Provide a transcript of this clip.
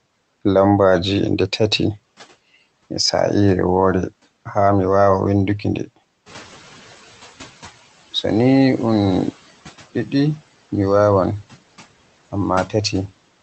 lambaaji nde tati e sa'ire wore haa mi wawa winduki nde. Mo ni un didi mi wawai amma taati